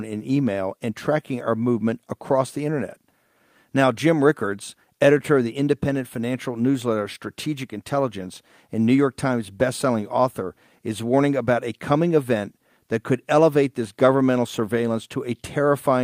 and email and tracking our movement across the internet. Now, Jim Rickards, editor of the independent financial newsletter Strategic Intelligence and New York Times bestselling author, is warning about a coming event that could elevate this governmental surveillance to a terrifying